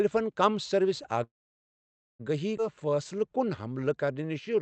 مُخٲلۍفَن کم سروٕچ آگٲہی تہٕ فٲصلہٕ کُن حملہٕ کرنہٕ نِش